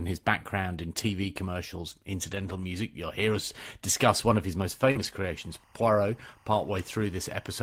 his background in TV commercials, incidental music. You'll hear us discuss one of his most famous creations, Poirot, partway through this episode,